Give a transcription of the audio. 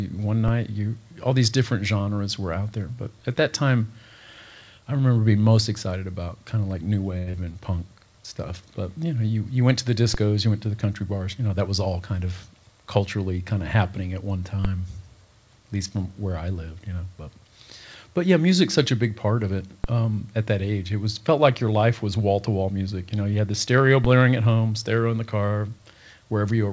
one night you all these different genres were out there, but at that time, I remember being most excited about kind of like new wave and punk stuff. But you know, you you went to the discos, you went to the country bars. You know, that was all kind of culturally kind of happening at one time, at least from where I lived. You know, but but yeah, music's such a big part of it um, at that age. It was felt like your life was wall to wall music. You know, you had the stereo blaring at home, stereo in the car, wherever you